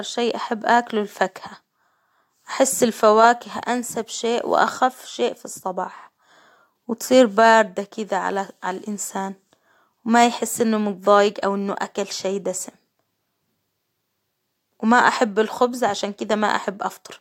شي أحب آكله الفاكهة، أحس الفواكه أنسب شيء وأخف شيء في الصباح، وتصير باردة كذا على -على الإنسان، وما يحس إنه متضايق أو إنه أكل شيء دسم، وما أحب الخبز، عشان كذا ما أحب أفطر،